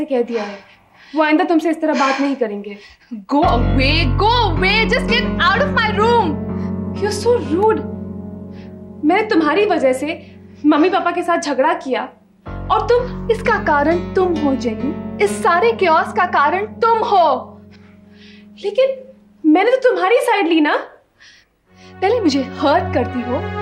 से कह दिया है वो आइंदा तुमसे इस तरह बात नहीं करेंगे go away go away just get out of my room you so rude मैंने तुम्हारी वजह से मम्मी पापा के साथ झगड़ा किया और तुम इसका कारण तुम हो जेनी इस सारे क्योस का कारण तुम हो लेकिन मैंने तो तुम्हारी साइड ली ना पहले मुझे हर्ट करती हो